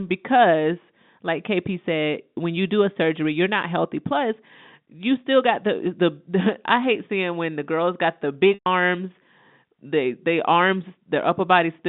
because like KP said, when you do a surgery, you're not healthy. Plus, you still got the, the, the I hate seeing when the girls got the big arms they they arms their upper body